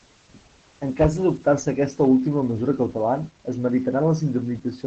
En cas d'adoptar-se aquesta última mesura cautelar, es meritaran les indemnitzacions